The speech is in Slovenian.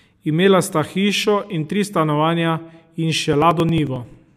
Imela sta hišo in tri stanovanja in še lado nivo.